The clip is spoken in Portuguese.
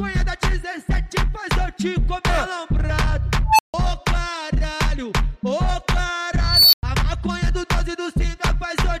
maconha da 17 faz eu te comer lombrado. oh, caralho, ô oh, caralho. A maconha do 12 do Singa faz eu